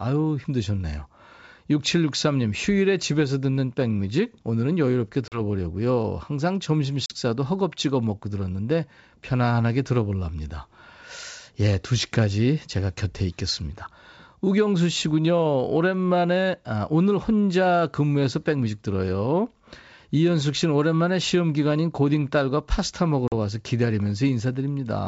아유, 힘드셨네요. 6763님, 휴일에 집에서 듣는 백뮤직, 오늘은 여유롭게 들어보려고요. 항상 점심 식사도 허겁지겁 먹고 들었는데, 편안하게 들어볼랍니다. 예, 2시까지 제가 곁에 있겠습니다. 우경수 씨군요. 오랜만에 아, 오늘 혼자 근무해서 백뮤직 들어요. 이현숙 씨는 오랜만에 시험 기간인 고딩 딸과 파스타 먹으러 와서 기다리면서 인사드립니다.